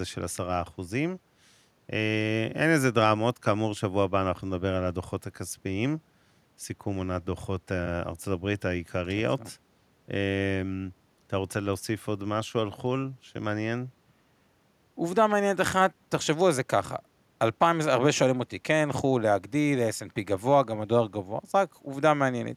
של 10%. אחוזים. אה, אין איזה דרמות, כאמור, שבוע הבא אנחנו נדבר על הדוחות הכספיים, סיכום עונת דוחות אה, ארצות הברית העיקריות. אמ, אתה רוצה להוסיף עוד משהו על חו"ל שמעניין? עובדה מעניינת אחת, תחשבו על זה ככה. אלפיים, הרבה שואלים אותי, כן, חו"ל להגדיל, S&P גבוה, גם הדואר גבוה, אז רק עובדה מעניינת.